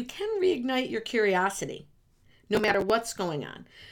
can reignite your curiosity no matter what's going on.